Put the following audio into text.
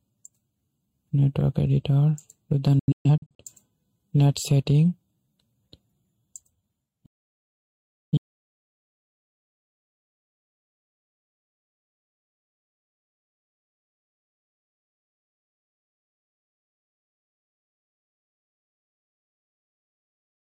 network editor to the net NAT setting